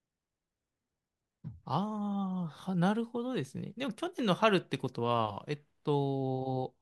ああ、はなるほどですね。でも去年の春ってことは、えっと、